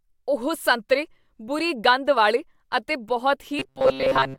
ਉਹ ਸੰਤਰੇ ਬੁਰੀ ਗੰਧ ਵਾਲੇ ਅਤੇ ਬਹੁਤ ਹੀ ਪੋਲੇ ਹਨ